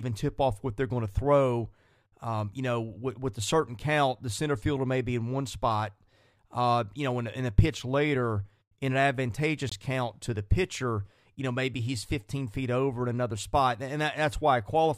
even tip off what they're going to throw. Um, you know, with, with, a certain count, the center fielder may be in one spot. Uh, you know, in, in a pitch later, in an advantageous count to the pitcher, you know, maybe he's 15 feet over in another spot. And that, that's why I qualify